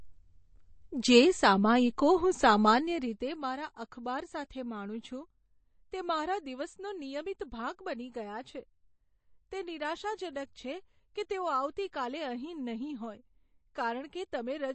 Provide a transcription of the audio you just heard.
જે સામયિકો હું સામાન્ય રીતે મારા અખબાર સાથે માણું છું તે મારા દિવસનો નિયમિત ભાગ બની ગયા છે. તે નિરાશાજનક છે કે તેઓ આવતીકાલે અહીં નહીં હોય કારણ કે તમે